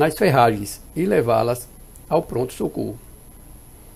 nas ferragens e levá-las ao pronto-socorro.